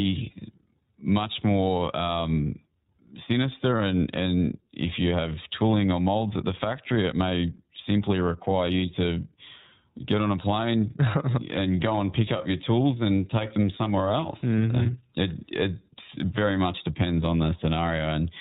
be much more um, sinister. And, and if you have tooling or molds at the factory, it may simply require you to get on a plane and go and pick up your tools and take them somewhere else. Mm-hmm. It, it, very much depends on the scenario, and